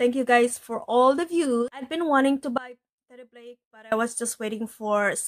thank you guys for all the views. I've been wanting to buy was just waiting for